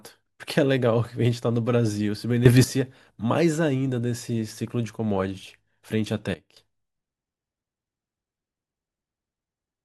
porque é legal que a gente está no Brasil, se beneficia mais ainda desse ciclo de commodity frente à tech.